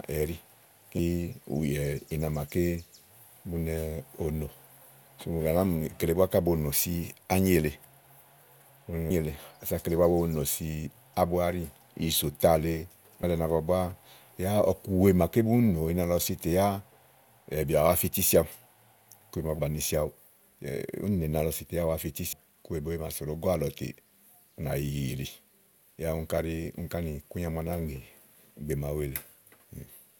ɛɖí. Kíni ina màa ùye ká no nò. Á nàá mù ni kele búá bonò úɖì èle, kele búá ábua áɖì, ìti íɖì, ìzòta lèe ɔku wèe, úni ɔku wèe màa búni nò ina lɔ si yá bìà bù wàá fi ití si awu, bù wàá búni si awu. Úni iku wèe màa sò ɖo go tè ú nàá yi yili yá kíni ɖí, kíni ɖí búni ká áni.